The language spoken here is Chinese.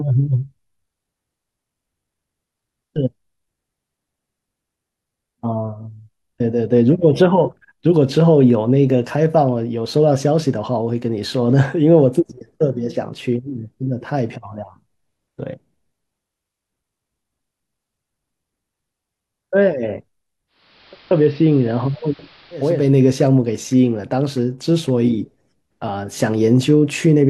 是，哦，对对对，如果之后如果之后有那个开放，我有收到消息的话，我会跟你说的，因为我自己也特别想去，真的太漂亮了对，对。特别吸引人。然后我也是被那个项目给吸引了。当时之所以啊、呃想研究去那